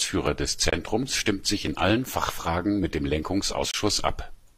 des Zentrums stimmt sich in allen Fachfragen mit dem Lenkungsausschuss ab.